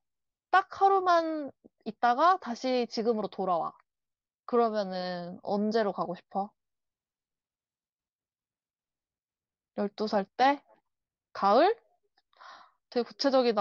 딱 하루만 있다가 다시 지금으로 돌아와. 그러면은 언제로 가고 싶어? 12살 때? 가을? 되게 구체적이다.